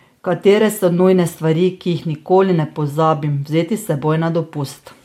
Katere so nujne stvari, ki jih nikoli ne pozabim vzeti s seboj na dopust?